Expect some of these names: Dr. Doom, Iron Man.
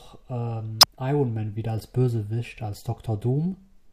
doch ähm, Iron Man wieder als Bösewicht, als Dr. Doom.